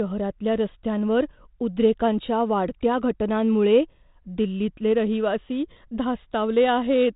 शहरातल्या रस्त्यांवर उद्रेकांच्या वाढत्या घटनांमुळे दिल्लीतले रहिवासी धास्तावले आहेत.